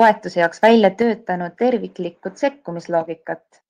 jaoks välja töötanud terviklikku sekkumisloogikat.